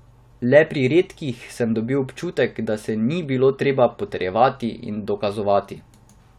Le pri redkih sem dobil občutek, da se ni bilo treba potrjevati in dokazovati.